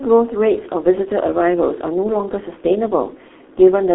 growth rates of visitor arrivals are no longer sustainable given the